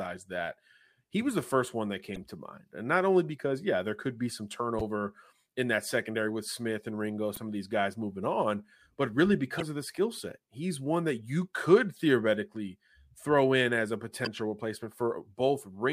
that he was the first one that came to mind. And not only because, yeah, there could be some turnover in that secondary with Smith and Ringo, some of these guys moving on, but really because of the skill set. He's one that you could theoretically throw in as a potential replacement for both